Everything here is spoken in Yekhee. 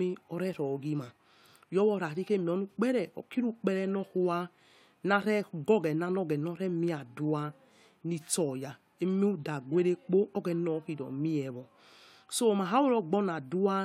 overoghings ruorari ony kpere̱ okirukpere nokuwa narega oge na neghena ore, mive adua nitso ya emudaguerek po ogtelena okiromie so makharu nogbonadır